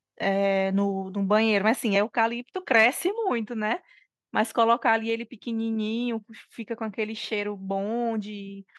eh, no, no banheiro. Mas assim, eucalipto cresce muito, né? Mas colocar ali ele pequenininho, fica com aquele cheiro bom de